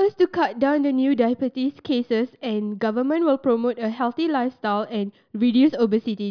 first to cut down on new diabetes cases and Government will promote a healthy lifestyle and reduce obesity